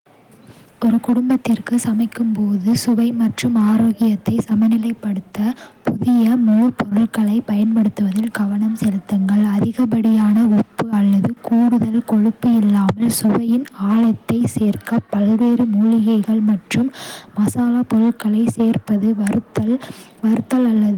ஒரு குடும்பத்திற்கு சமைக்கும் போது சுவை மற்றும் ஆரோக்கியத்தை சமநிலைப்படுத்த, புதிய, முழுப் பொருட்களைப் பயன்படுத்துவதில் கவனம் செலுத்துங்கள். அதிகப்படியான உப்பு அல்லது கூடுதல் கொழுப்பு இல்லாமல் சுவையின் ஆழத்தைச் சேர்க்க பல்வேறு மூலிகைகள் மற்றும் மசாலாப் பொருட்களைச் சேர்ப்பது, வறுத்தல், வறுத்தல் அல்லது